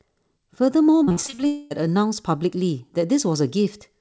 furthermore my siblings had announced publicly that this was A gift